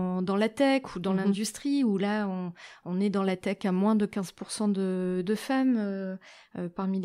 dans la tech ou dans mhm. l'industrie, où là on, on, est dans la tech à moins de 15% de, femmes euh, parmi